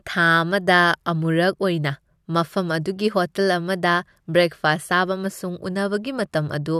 ꯊꯥ ꯑꯃꯗ ꯑꯃꯨꯔꯛ ꯑꯣꯏꯅ ꯃꯐꯝ ꯑꯗꯨꯒꯤ ꯍꯣꯇꯦꯜ ꯑꯃꯗ ꯕ꯭ꯔꯦꯛꯐꯥꯁ ꯆꯥꯕ ꯑꯃꯁꯨꯡ ꯎꯅꯕꯒꯤ ꯃꯇꯝ ꯑꯗꯨ